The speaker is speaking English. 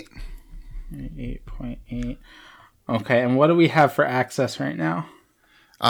98.8. Okay, and what do we have for access right now?